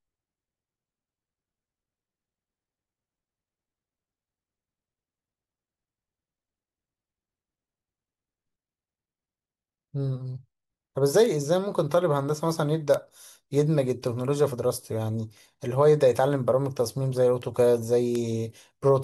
مم. طب ازاي ازاي ممكن طالب هندسة مثلا يبدأ يدمج التكنولوجيا في دراسته يعني اللي هو يبدأ يتعلم برامج تصميم زي اوتوكاد زي بروتاس